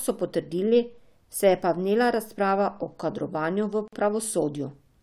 so potrdili, se je pa vnela razprava o kadrovanju v pravosodju.